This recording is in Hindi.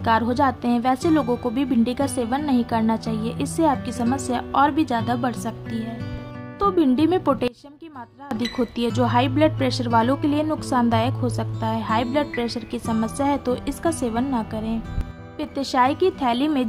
शिकार हो जाते हैं वैसे लोगों को भी भिंडी का सेवन नहीं करना चाहिए इससे आपकी समस्या और भी ज़्यादा बढ़ सकती है तो भिंडी में पोटेशियम की मात्रा अधिक होती है जो हाई ब्लड प्रेशर वालों के लिए नुकसानदायक हो सकता है हाई ब्लड प्रेशर की समस्या है तो इसका सेवन ना करें पित्तशाय की थैली में